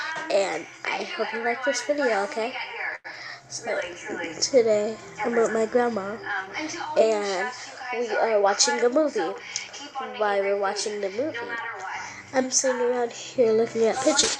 and I hope you like this video, okay? So today I'm with my grandma and we are watching a movie. While we're watching the movie, I'm sitting around here looking at pictures.